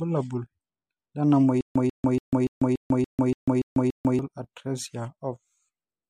irbulabol kena moyian atresia of?